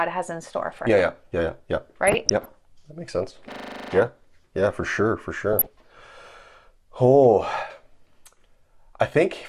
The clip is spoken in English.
has in store for yeah, him. Yeah, yeah, yeah, yeah. Right? Yep. That makes sense. Yeah. Yeah, for sure, for sure. Oh, I think